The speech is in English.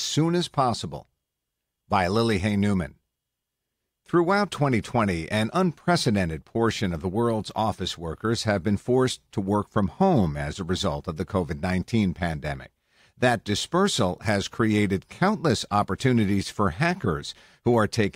soon as possible. By Lily Hay Newman. Throughout 2020, an unprecedented portion of the world's office workers have been forced to work from home as a result of the COVID 19 pandemic. That dispersal has created countless opportunities for hackers who are taking